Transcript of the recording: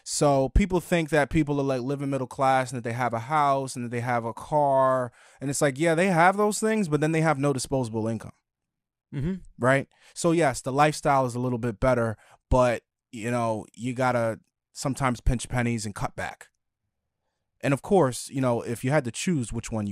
So people think that people are like living middle class and that they have a house and that they have a car. And it's like, yeah, they have those things, but then they have no disposable income. hmm Right. So, yes, the lifestyle is a little bit better, but you know, you got to sometimes pinch pennies and cut back. And of course, you know, if you had to choose which one you